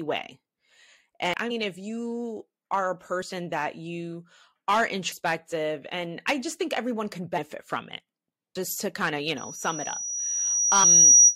way. And I mean, if you are a person that you are introspective, and I just think everyone can benefit from it, just to kind of, you know, sum it up. Um,